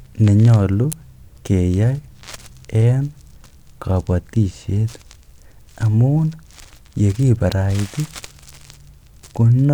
nenyolu keyai en kobotisiet amun ye kibarait konoe